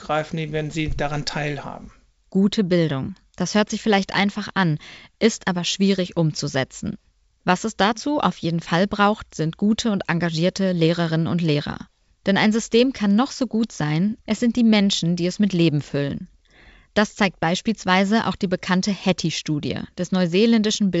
tiefgreifend, wenn sie daran teilhaben. Gute Bildung. Das hört sich vielleicht einfach an, ist aber schwierig umzusetzen. Was es dazu auf jeden Fall braucht, sind gute und engagierte Lehrerinnen und Lehrer. Denn ein System kann noch so gut sein, es sind die Menschen, die es mit Leben füllen. Das zeigt beispielsweise auch die bekannte Hattie-Studie des neuseeländischen